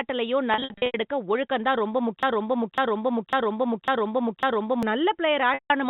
விளையாட்டுலயும் நல்ல பேரெடுக்க ஒழுக்கம் தான் ரொம்ப முக்கியம். நல்ல பிளேயர் ஆயிடலாம்னு